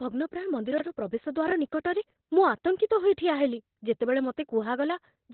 ଭଗ୍ନପ୍ରାୟ ମନ୍ଦିରର ପ୍ରବେଶ ଦ୍ୱାର ନିକଟରେ ମୁଁ ଆତଙ୍କିତ ହୋଇ ଠିଆହେଲି ଯେତେବେଳେ ମୋତେ କୁହାଗଲା